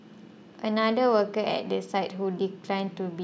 another worker at the site who declined to be